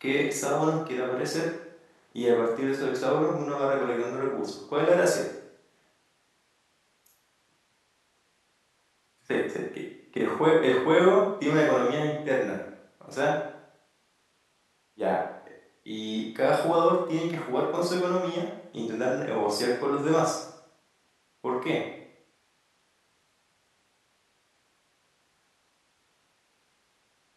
qué hexágonos quiere aparecer y a partir de esos hexágonos uno va recolectando recursos. ¿Cuál es la gracia? Sí, sí, que, que el jue- el juego tiene una economía interna. O sea, ya. Y cada jugador tiene que jugar con su economía e intentar negociar con los demás. ¿Por qué?